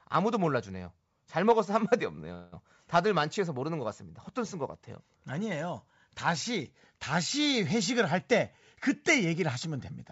아무도 몰라주네요. 잘 먹어서 한마디 없네요. 다들 만취해서 모르는 것 같습니다. 헛돈 쓴 것 같아요. 아니에요. 다시 다시 회식을 할 때 그때 얘기를 하시면 됩니다.